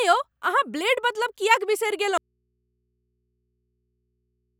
यौ अहाँ ब्लेड बदलब किएक बिसरि गेलहुँ? सब